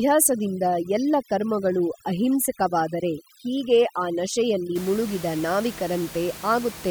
ಅಭ್ಯಾಸದಿಂದ ಎಲ್ಲ ಕರ್ಮಗಳೂ ಅಹಿಂಸಕವಾದರೆ ಹೀಗೇ ಆ ನಶೆಯಲ್ಲಿ ಮುಳುಗಿದ ನಾವಿಕರಂತೆ ಆಗುತ್ತೇವೆ.